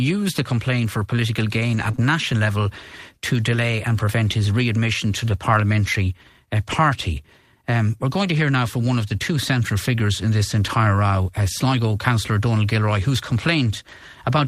used the complaint for political gain at national level to delay and prevent his readmission to the parliamentary uh, party. Um, we're going to hear now from one of the two central figures in this entire row, uh, Sligo councillor Donal Gilroy, whose complaint about